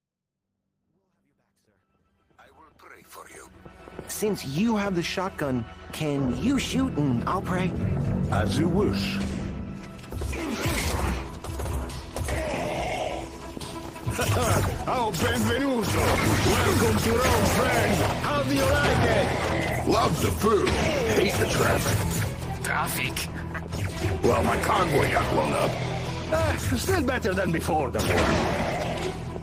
We'll have your back, sir. I will pray for you. Since you have the shotgun, can you shoot and I'll pray? As you wish. oh, benvenuto! Welcome to Rome, friend! How do you like it? Love the food, hate the traffic. Traffic? Well, my convoy got blown up. Uh, ah, still better than before the war.